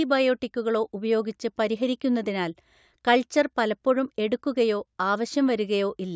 ആൻറിബയോട്ടിക്കുകളോ ഉപയോഗിച്ച് പരിഹരിക്കുന്നതിനാൽ കൾച്ചർ പലപ്പോഴും എടുക്കുകയോ ആവശ്യം വരുകയോ ഇല്ല.